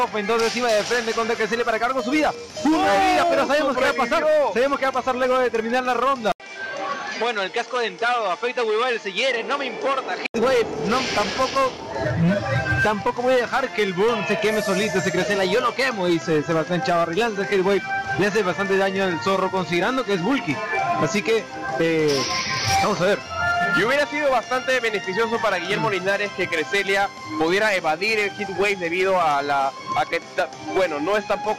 Coffin, entonces iba de frente contra Cresselia para cargar con su vida. Una vida, pero sabemos que va a pasar. Sabemos qué va a pasar luego de terminar la ronda. Bueno, el casco dentado afecta a Weevil, se hiere, no me importa. Wave, no, tampoco, tampoco voy a dejar que el boom se queme solito, se crecela. Yo lo quemo, dice Sebastián Chavarri. Lanza Heatwave, le hace bastante daño al zorro, considerando que es bulky. Así que, eh, vamos a ver. Y hubiera sido bastante beneficioso para Guillermo mm. Linares que Creselia pudiera evadir el hit wave debido a la a que bueno, no es tampoco